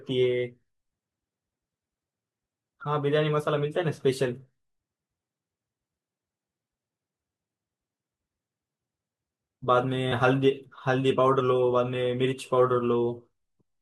लगती है हाँ बिरयानी मसाला मिलता है ना स्पेशल बाद में हल्दी हल्दी पाउडर लो बाद में मिर्च पाउडर लो